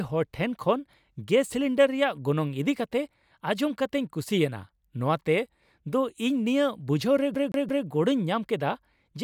ᱦᱚᱲ ᱴᱷᱮᱱ ᱠᱷᱚᱱ ᱜᱮᱥ ᱥᱤᱞᱤᱱᱰᱟᱨ ᱨᱮᱭᱟᱜ ᱜᱚᱱᱚᱝ ᱤᱫᱤ ᱠᱟᱛᱮᱜ ᱟᱡᱚᱢ ᱠᱟᱛᱮᱧ ᱠᱩᱥᱤᱭᱮᱱᱟ ᱾ ᱱᱚᱶᱟᱛᱮ ᱫᱚ ᱤᱧ ᱱᱤᱭᱟᱹ ᱵᱩᱡᱷᱟᱹᱣ ᱨᱮ ᱜᱚᱲᱚᱧ ᱧᱟᱢ ᱠᱮᱫᱟ ᱡᱮ